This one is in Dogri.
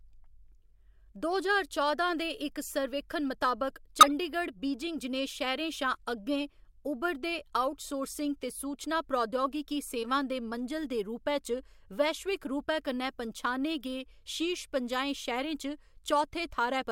दो ज्हार चौदां दे इक सर्वेक्खन मताबक, चंडीगढ़ बीजिंग जनेह् शैह्‌‌‌रें शा अग्गें 'उभरदे आउटसोर्सिंग ते सूचना प्रौद्योगिकी सेवां दे मंजल दे रूपै च वैश्विक रूपै कन्नै पंछाने गे शीर्श पंजाहें शैह्‌‌‌रें च चौथे थाह्‌‌‌रै